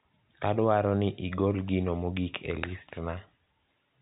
adwaro ni igol gino mogik e listna